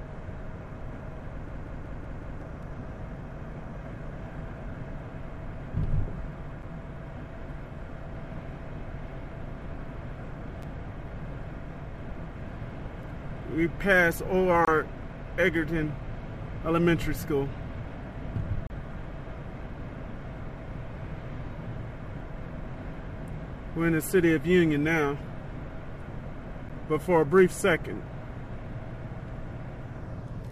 we passed O.R. Egerton Elementary School. We're in the city of Union now, but for a brief second,